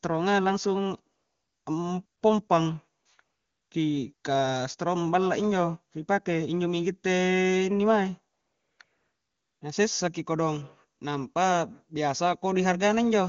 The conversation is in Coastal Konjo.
setrongnga langsung pompang ki ka setrong balla injo ri pake, injomi gitte inni mae na sessaki kodong, nampa biasa kodi harga na injo